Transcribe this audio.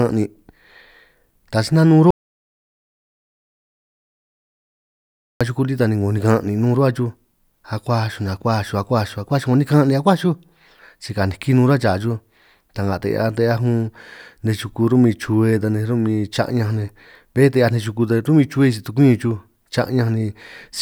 ni taj si nanun maan xuku lí ta ni 'ngo nikan' ni nun ruhua xuj akuaj xuj ni akuaj xuj akuaj xuj akuaj xuj 'ngo nikan', ni akuaj xuj si kaniki nun chuhua ra xuj ta'nga ta 'hia te 'hiaj unn nej chuku ro'min chuhue ta nej, ro'min cha'ñanj nej bé ta 'hiaj nej chuku ta ro'min chuhue si tukumin xuj cha'ñanj, ni si